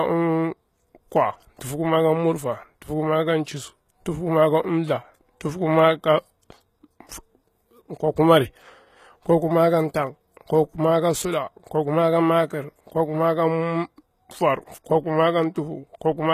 kwa, tufkumari ka murfa, tufkumari ka chisu, tufkumari ka umtha, kwakumari, kwakumari ka tang, kwakumari ka suɗa, kwakumari ka makir, kwaku mari ka fwar, kwakumari ka tufu, kwa kumari